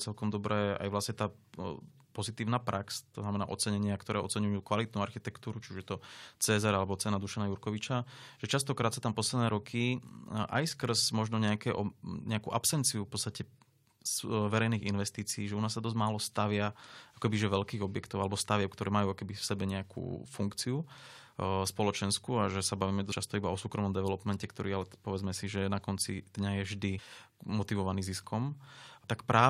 celkom dobre aj vlastne tá pozitívna prax, to znamená ocenenia, ktoré oceňujú kvalitnú architektúru, čiže to Cezar alebo cena Dušana Jurkoviča, že častokrát sa tam posledné roky aj skrz možno nejaké, nejakú absenciu v podstate e, verejných investícií, že u nás sa dosť málo stavia akoby, že veľkých objektov alebo stavieb, ktoré majú akoby v sebe nejakú funkciu spoločenskú a že sa bavíme dosť často iba o súkromnom developmente, ktorý ale povedzme si, že na konci dňa je vždy motivovaný ziskom tak práve